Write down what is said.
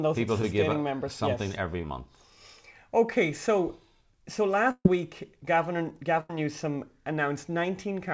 those people who give members, something yes. every month. Okay, so so last week, Gavin Gavin Newsom announced 19